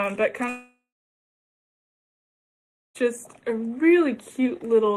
but comes just a really cute little